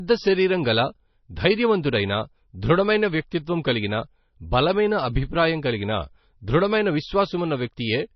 పెద్ద శరీరంగల, ధైర్యవంతుడైన, దృఢమైన వ్యక్తిత్వం కలిగిన, బలమైన అభిప్రాయం కలిగిన, దృఢమైన విశ్వాసమున్న వ్యక్తియే